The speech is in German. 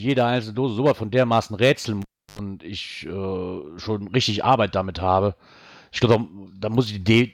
jede einzelne Dose so von dermaßen rätseln und ich äh, schon richtig Arbeit damit habe, ich glaube, da muss ich